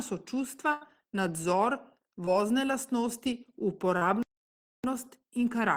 so čustva, nadzor, vozne lastnosti, uporabnost in